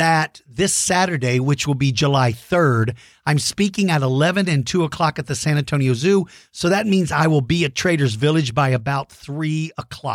that this Saturday, which will be July 3rd, I'm speaking at 11 and 2 o'clock at the San Antonio Zoo. So that means I will be at Trader's Village by about 3 o'clock.